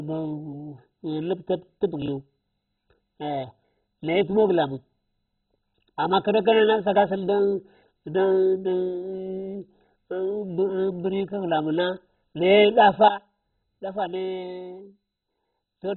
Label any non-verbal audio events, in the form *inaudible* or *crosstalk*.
*hesitation* labka tə bəgyu eh naye tə mog lamuŋ amma kə ɗakana na sagasal daŋ-daŋ *hesitation* bərni kəg lamuŋna naye ɗafa ɗafane